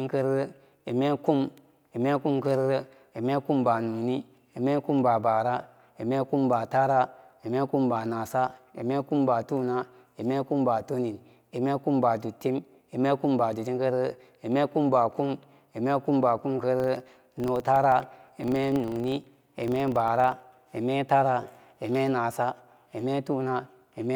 kerere ime kum ime kum kerera ime kumbáá nóóni ime kumbáá báára ime kumbáá táára ime kumbáá náása ime kumbáá tuna ime kumbáá tunnin ime kumbáá duttim ime kumbáá dutttim kerere ime kumbáá kum ime kumbáá kum ime kumbáá kumkerere nóó táára ime nóóni ime táára ime náása ime tuna ime